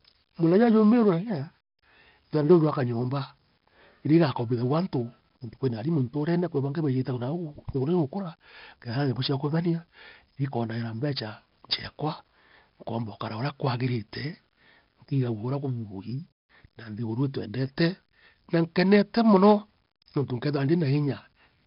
Mugunda jurea jwi Meru narea, ndienda ujwaka nyomba iria igakobithagua aantu nontu kwina aarimu nturene, kwi baangi beejite nau nthiguru iigukura nyomba cia iria ikoonaira mbeecha njekwa nkoomba ukara uria kwagirite nkiigagua uria kubuugi na nthiguru itwendete na nkenete mono nuntu nkethira ndiina inya